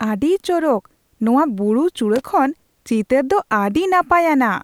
ᱟᱹᱰᱤ ᱪᱚᱨᱚᱠ ! ᱱᱚᱶᱟ ᱵᱩᱨᱩ ᱪᱩᱲᱟᱹ ᱠᱷᱚᱱ ᱪᱤᱛᱟᱹᱨ ᱫᱚ ᱟᱹᱰᱤ ᱱᱟᱯᱟᱭ ᱟᱱᱟᱜ ᱾